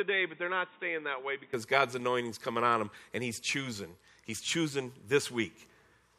today, but they're not staying that way because God's anointing's coming on them and He's choosing. He's choosing this week.